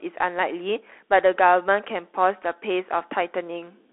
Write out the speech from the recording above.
is unlikely but the government can pause the pace of tightening